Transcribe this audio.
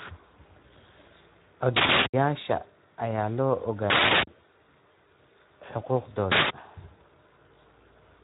Cod-bixiyayaasha ayaa la ogaaday xuquuqdooda.